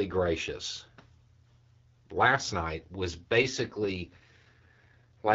gracious last night was basically